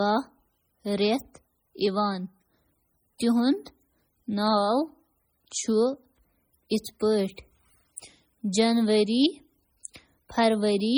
باہ, رٮ۪تھ چھِ یِم: جنؤری، فرؤری،